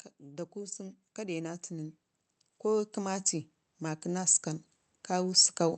da ku sunu, ka denaci nən ko kəma ci makə na sekkar ka dəmu na sikkau